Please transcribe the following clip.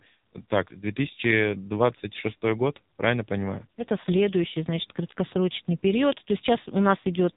так, 2026 год, правильно понимаю? Это следующий, значит, краткосрочный период. То есть сейчас у нас идет